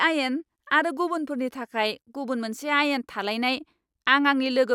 आयेन आरो गुबुनफोरनि थाखाय गुबुन मोनसे आयेन थालायनाय, आं आंनि लोगोखौ